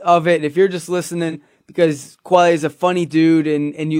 of it, if you're just listening because Quelle is a funny dude and, and you